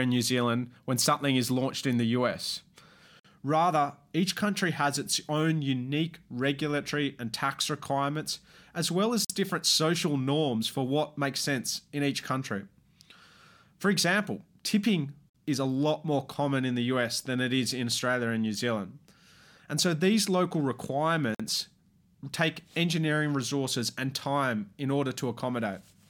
and New Zealand when something is launched in the US. Rather, each country has its own unique regulatory and tax requirements, as well as different social norms for what makes sense in each country. For example, tipping is a lot more common in the US than it is in Australia and New Zealand. And so these local requirements take engineering resources and time in order to accommodate.